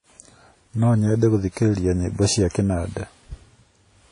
no nyende gũthikĩrĩria nyĩmbo cia kĩnanda